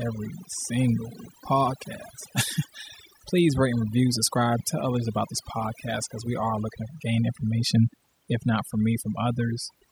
every single podcast. Please rate and review, subscribe, tell others about this podcast because we are looking to gain information, if not from me, from others.